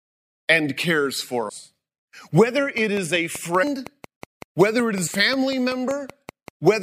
and cares for us? Whether it is a friend, whether it is family member, whether